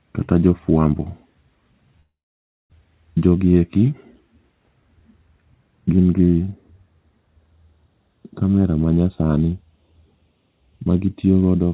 kata jofwambo. Jogi eki gin gi kamera manyasani magitiyogodo